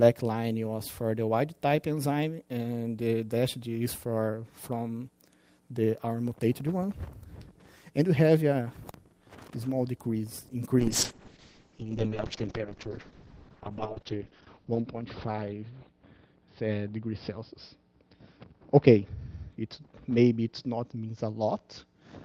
black line was for the wild type enzyme and the dashed is for from the our mutated one. And we have a small decrease increase in the melt temperature, about uh, 1.5 uh, degrees Celsius. Okay, it's maybe it's not means a lot,